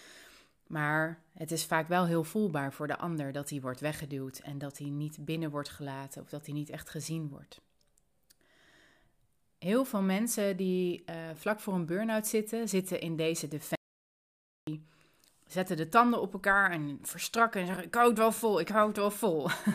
Maar het is vaak wel heel voelbaar voor de ander dat hij wordt weggeduwd en dat hij niet binnen wordt gelaten of dat hij niet echt gezien wordt. Heel veel mensen die eh, vlak voor een burn-out zitten, zitten in deze defense. Die zetten de tanden op elkaar en verstrakken en zeggen: Ik hou het wel vol, ik hou het wel vol.